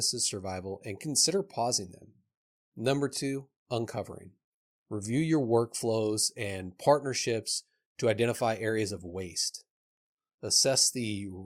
survival and consider pausing them. Number two, uncovering. Review your workflows and partnerships to identify areas of waste. Assess the